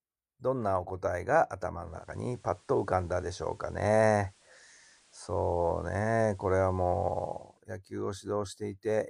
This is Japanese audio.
どんなお答えが頭の中にパッと浮かんだでしょうかね。そうね。これはもう野球を指導していて、